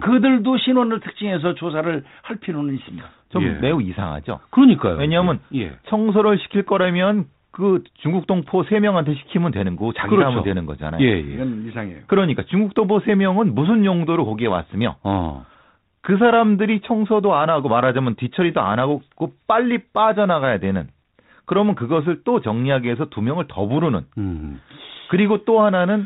그들도 신원을 특징해서 조사를 할 필요는 있습니다. 좀 예. 매우 이상하죠. 그러니까요. 왜냐하면 예. 예. 청소를 시킬 거라면 그 중국 동포 3명한테 시키면 되는 거고 자기가 그렇죠. 하면 되는 거잖아요. 예, 예. 이건 이상해요. 그러니까 중국 동포 3명은 무슨 용도로 거기에 왔으며 어. 그 사람들이 청소도 안 하고 말하자면 뒤처리도 안 하고 그 빨리 빠져나가야 되는 그러면 그것을 또 정리하기 위해서 두 명을 더 부르는 음. 그리고 또 하나는